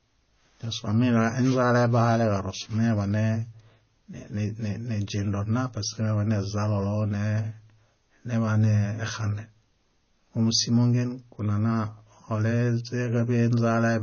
Ñásoo aminila enźalae bahaleġarosu meñeḃanee néźendo nna pask eñeḃanezalolo, ne- neḃaneexane. Mómusimongen kunana óleźeġaḃe enźalae